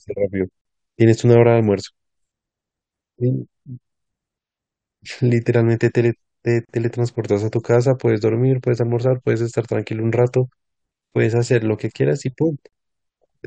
hacer rápido. Tienes una hora de almuerzo y literalmente tele- te teletransportas a tu casa, puedes dormir, puedes almorzar, puedes estar tranquilo un rato Puedes hacer lo que quieras y punto.